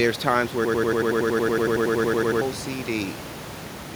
there's times where CD.